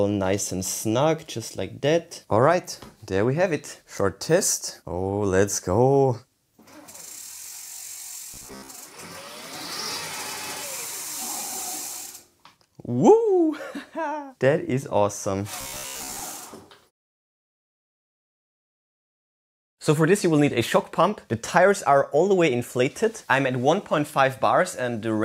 nice and snug, just like that. All right, there we have it. Short test. Oh, let's go. Woo! that is awesome. So for this you will need a shock pump. The tires are all the way inflated. I'm at 1.5 bars and the